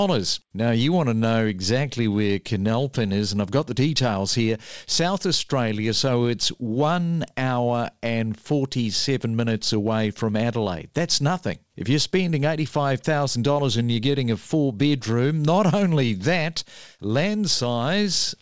Now, you want to know exactly where Coonalpyn is, and I've got the details here. South Australia, so it's one hour and 47 minutes away from Adelaide. That's nothing. If you're spending $85,000 and you're getting a four bedroom, not only that, land size